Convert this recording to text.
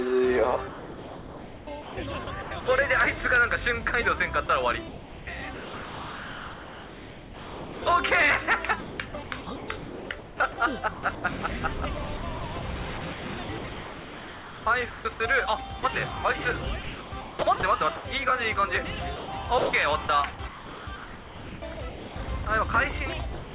これであいつがなんか瞬間移動せんかったら終わりオッケー回復するあ待ってあいつあ待って待って待っていい感じいい感じオッケー終わったあでも開始にや